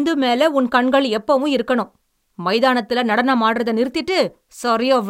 மேல உன் கண்கள் எப்பவும் இருக்கணும்! மைதானத்தில நடனம் ஆடுறத நிறுத்திட்டு சறியா